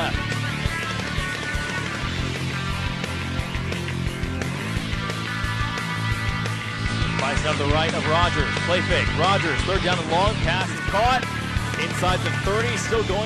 left. Bice down the right of Rogers. Play fake. Rogers, third down and long. Pass is caught. Inside the 30, still going